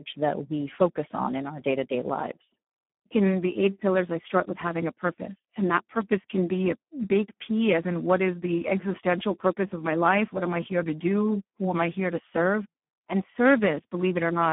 that we focus on in our day to day lives? can be eight pillars. I start with having a purpose. And that purpose can be a big P, as in what is the existential purpose of my life? What am I here to do? Who am I here to serve? And service, believe it or not,